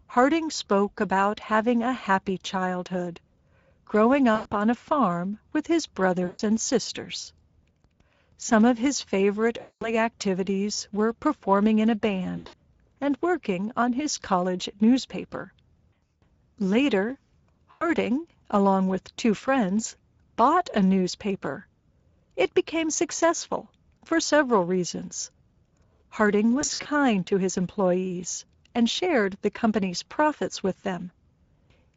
Harding spoke about having a happy childhood, growing up on a farm with his brothers and sisters. Some of his favorite activities were performing in a band and working on his college newspaper. Later, Harding, along with two friends, bought a newspaper. It became successful for several reasons. Harding was kind to his employees and shared the company's profits with them.